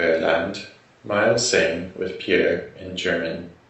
"Abenteuerland", Miles sang with Pur in German.